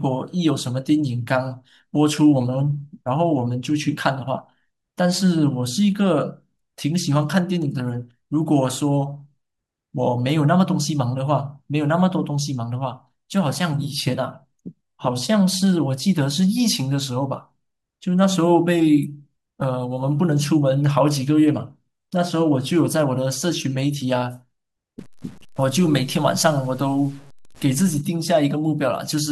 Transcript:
果一有什么电影刚播出，我们然后我们就去看的话。但是我是一个挺喜欢看电影的人。如果说我没有那么东西忙的话，没有那么多东西忙的话，就好像以前啊，好像是我记得是疫情的时候吧，就那时候被呃我们不能出门好几个月嘛，那时候我就有在我的社群媒体啊。我就每天晚上我都给自己定下一个目标了，就是